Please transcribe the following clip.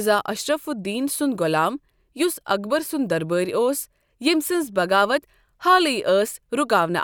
Mirza Ashrafuddin سنٛد غۄلام یس اکبر سنٛد دربٲرۍ اوس یٔیمۍ سنٛز بغاوت حالٕے ٲس رکاونہٕ